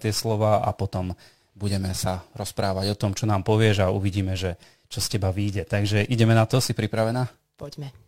tie slova a potom budeme sa rozprávať o tom, čo nám povieš a uvidíme, že čo z teba vyjde. Takže ideme na to, si pripravená? Poďme.